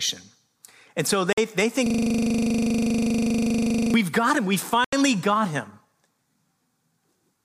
And so they, they think We've got him. We finally got him.